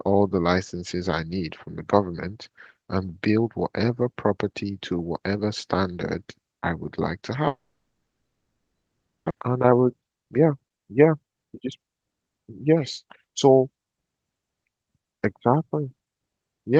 all the licenses I need from the government, and build whatever property to whatever standard I would like to have And I would, yeah, yeah, it just, yes. So, exactly. Yeah.